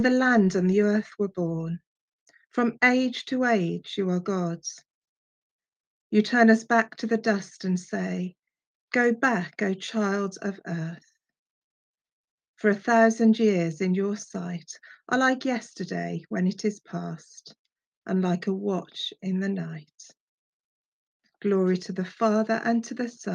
the land and the earth were born, from age to age you are God. You turn us back to the dust and say, Go back, O child of earth for a thousand years in your sight are like yesterday when it is past, and like a watch in the night. Glory to the Father, and to the Son,